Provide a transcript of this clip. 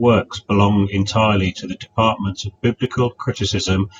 works belong entirely to the departments of Biblical criticism